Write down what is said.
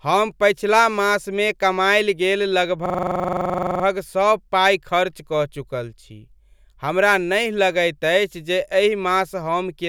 हम पछिला मासमे कमायल गेल लगभग सब पाइ खर्च कऽ चुकल छी। हमरा नहि लगैत अछि जे एहि मास हम